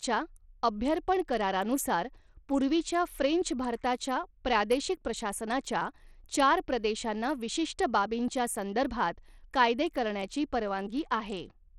अभ्यर्पण करारानुसार, पूर्वीच्या फ्रेंच भारताच्या प्रादेशिक प्रशासनाच्या चार प्रदेशांना विशिष्ट बाबींच्या संदर्भात कायदे करण्याची परवानगी आहे.